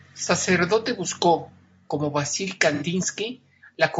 Sacerdote buscó ―como y Vasili Kandinsky― la